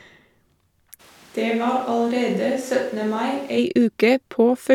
Det var allerede 17. mai ei uke på